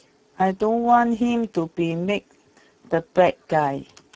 I don't want him to be made the bad guy